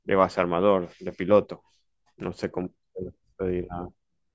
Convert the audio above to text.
de base armador, de piloto. No sé cómo se dirá.